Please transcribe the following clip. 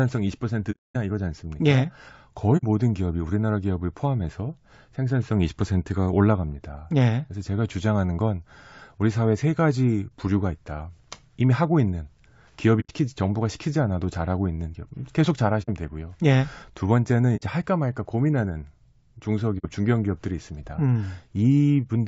20% 이거지 않습니까? 예. 거의 모든 기업이 우리나라 기업을 포함해서 생산성 20%가 올라갑니다. 예. 그래서 제가 주장하는 건 우리 사회 세 가지 부류가 있다. 이미 하고 있는 기업이 시키지 정부가 시키지 않아도 잘하고 있는 기업 계속 잘하시면 되고요. 예. 두 번째는 이제 할까 말까 고민하는 중소기업, 중견기업들이 있습니다. 음. 이